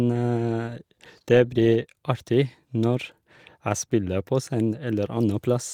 det blir artig når jeg spiller på scenen eller anna plass.